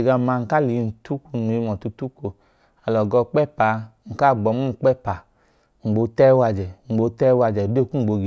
a. alọ ga ọkpa ẹpa a, ng kaa gbọọ nma ọkpa ẹpa, a ng gboo tẹyi wajẹ, ng gboo tẹyi wajẹ, ode kum gboo ga